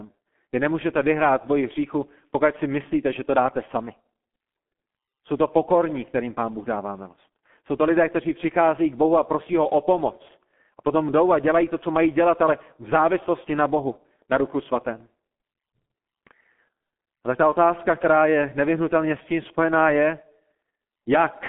Vy nemůžete vyhrát boji hříchu, pokud si myslíte, že to dáte sami. Jsou to pokorní, kterým Pán Bůh dává milost. Jsou to lidé, kteří přicházejí k Bohu a prosí ho o pomoc. A potom jdou a dělají to, co mají dělat, ale v závislosti na Bohu, na Duchu Svatém. A tak ta otázka, která je nevyhnutelně s tím spojená, je, jak?